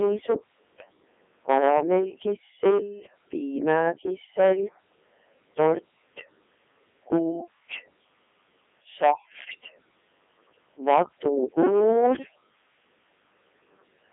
karamellkissell, piimäkissell, tort, kuuk, sahvt, vatukuur,